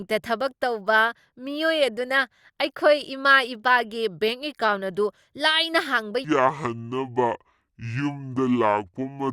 ꯊꯕꯛ ꯇꯧꯕ ꯃꯤꯑꯣꯏ ꯑꯗꯨꯅ ꯑꯩꯈꯣꯏ ꯏꯃꯥ ꯏꯄꯥꯒꯤ ꯕꯦꯡꯛ ꯑꯦꯀꯥꯎꯟ ꯑꯗꯨ ꯂꯥꯏꯅ ꯍꯥꯡꯕ ꯌꯥꯍꯟꯅꯕ ꯌꯨꯝꯗ ꯂꯥꯛꯄ